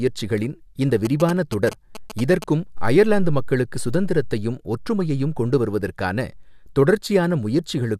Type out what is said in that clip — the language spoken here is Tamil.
முன்முயற்சிகளின் இந்த விரிவான தொடர் இதற்கும் அயர்லாந்து மக்களுக்கு சுதந்திரத்தையும் ஒற்றுமையையும் கொண்டு வருவதற்கான தொடர்ச்சியான முயற்சிகளுக்கும்